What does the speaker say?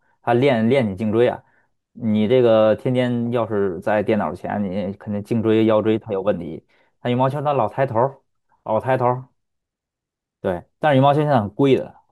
它练练你颈椎啊。你这个天天要是在电脑前，你肯定颈椎、腰椎它有问题。它羽毛球它老抬头儿，老抬头儿。对，但是羽毛球现在很贵的，